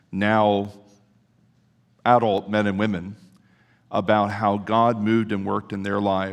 now adult men and women about how God moved and worked in their lives